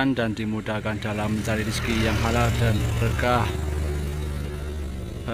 dan dimudahkan dalam mencari rezeki yang halal dan berkah.